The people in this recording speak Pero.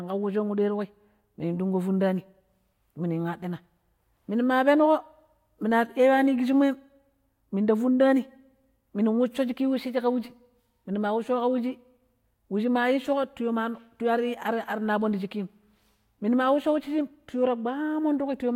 ƙawujon we ɗoi rui na minu ɗungo fudɗɗa ni minu aɗɗina, minu ma penƙo mina riya yuni ƙiji mom, minda fundaa ni minu wuccho shiƙƙi nwuchiji ƙa wuji minuma wucchuƙo ƙa wujii, wuji ma icchuƙo tiyo ar ar naɓɓon ti shiƙƙim minu ma wucchu wucchijim tiyo ra ɓgwamon ti ƙwii, tiyo